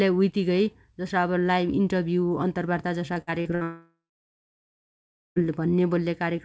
उइतिगै जसइ अब लाइभ इन्टरभ्यु अन्तरबार्ता जसा कार्यक्रम भन्ने बोल्ले कार्यक्रम